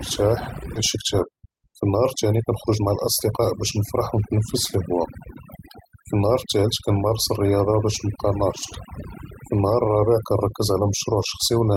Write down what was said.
כּנְרְתַּاح שִי קִתַאב, פַלְנהַאר תַּנִי כּנְخְרַג מַעַ לְאַסְדְּקַּא בַּאש נְפַרְח וּנְתְנַפַּס לְהַוַא, פַלְנהַאר תְּלֵית כּנְמַארֵס לְרִיاضة בַּאש נִبְקֵּי נַאשֵׁט, פַלְנהַאר רָבְע כּנְרַכֵּז עַלַא מְשְרוּع שְחַصִי